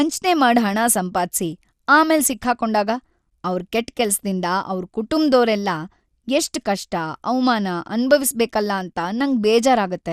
ವಂಚ್ನೆ ಮಾಡ್ ಹಣ ಸಂಪಾದ್ಸಿ ಆಮೇಲ್‌ ಸಿಕ್ ಹಾಕೊಂಡಾಗ, ಅವ್ರ್ ಕೆಟ್ ಕೆಲ್ಸದಿಂದ ಅವ್ರ್ ಕುಟುಂಬ್ದೋರೆಲ್ಲ ಎಷ್ಟ್‌ ಕಷ್ಟ, ಅವ್ಮಾನ ಅನ್ಭವಿಸ್ಬೇಕಲ್ಲ ಅಂತ‌ ನಂಗ್ ಬೇಜಾರಾಗತ್ತೆ.